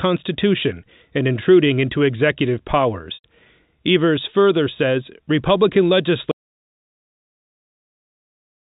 Constitution and intruding into executive powers. Evers further says Republican legislators